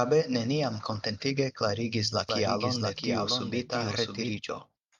Kabe neniam kontentige klarigis la kialon de tiu subita retiriĝo.